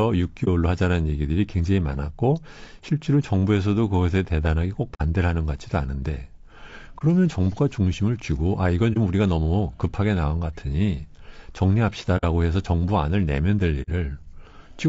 6개월로 하자는 얘기들이 굉장히 많았고 실제로 정부에서도 그것에 대단하게 꼭 반대를 하는 것 같지도 않은데 그러면 정부가 중심을 쥐고 아 이건 좀 우리가 너무 급하게 나온 것 같으니 정리합시다라고 해서 정부 안을 내면 될 일을